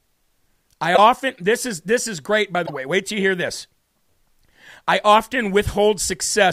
I often this is this is great by the way. Wait till you hear this. I often withhold success